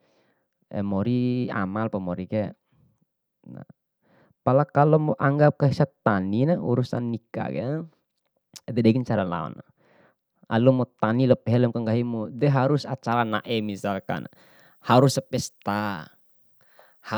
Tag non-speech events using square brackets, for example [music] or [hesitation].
[hesitation] more amal pa morike, pala kalomu anggap kai satanina urusa nika ke, ededei ncara laona, alumu tani pehe lalop nggahimu de harus acara nae misalkan, harus pesta,